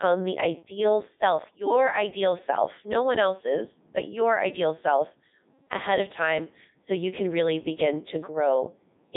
the ideal self, your ideal self, no one else's, but your ideal self ahead of time so you can really begin to grow